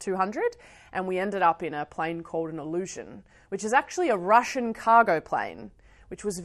200, and we ended up in a plane called an Ilyushin, which is actually a Russian cargo plane, which was